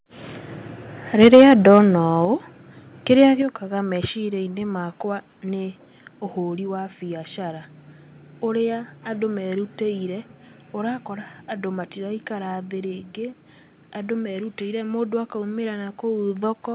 Rĩrĩa ndona ũũ, kĩrĩa gĩũkaga meciria-inĩ makwa nĩ ũhũri wa biacara, ũrĩa andũ merutĩire. Ũrakora andũ matiraikara thĩ rĩngĩ. Andũ merutĩire mũndũ akoimĩra nakũu thoko